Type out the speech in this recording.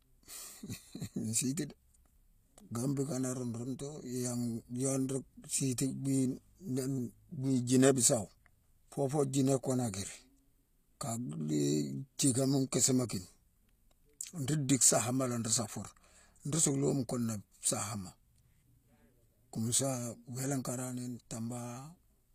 nsiiti dé: gambie kanar nrumtu; yangh- yonru-nsiiti bhii ninne- bhii guinée bissau fo fo guinée konakri kaa dhii- thickame nkisima kine. Nruu dick saama, nruu sa fur. Nruusu loome nkuna, saama. Kumsa wélinkara nin, tamba,